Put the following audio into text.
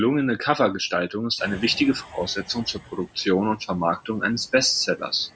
gelungene Covergestaltung ist eine wichtige Voraussetzung zur Produktion und Vermarktung eines Bestsellers.